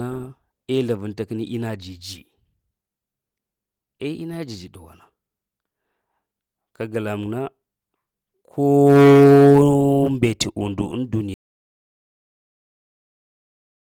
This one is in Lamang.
nana eh dzlavanta kini ina dzidzi eh ina dzidz ɗughwana kag lamuŋ na kooh mbete und ŋ duniya